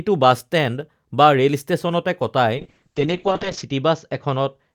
bus stand বা rail ষ্টেচনতে কটায় তেনেকুৱাতে চিটিবাছ এখনত